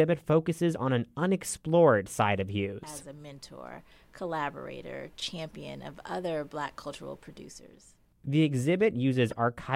focuses on an unexplored side of Hughes. As a mentor, collaborator, champion of other black cultural producers. The exhibit uses archival